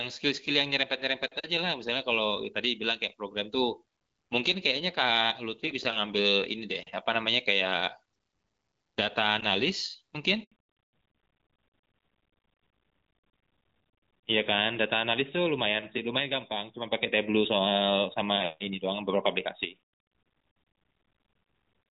yang skill-skill yang nyerempet-nyerempet aja lah. Misalnya kalau tadi bilang kayak program tuh, mungkin kayaknya Kak Lutfi bisa ngambil ini deh, apa namanya kayak data analis mungkin. Iya kan, data analis tuh lumayan sih, lumayan gampang. Cuma pakai Tableau soal sama ini doang beberapa aplikasi